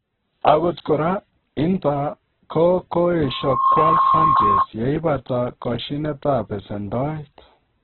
Agot kora, Inter ko koesio kwal Sanchez yeipata koshinetab besendoet.